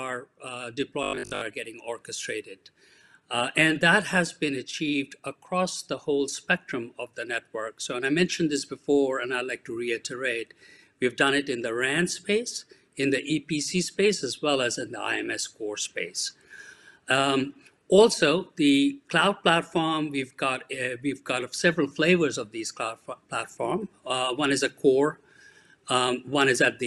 our uh, deployments are getting orchestrated. Uh, and that has been achieved across the whole spectrum of the network. So, and I mentioned this before, and I'd like to reiterate, we've done it in the RAN space, in the EPC space as well as in the IMS core space. Um, also, the cloud platform we've got uh, we've got several flavors of these cloud platform. Uh, one is a core, um, one is at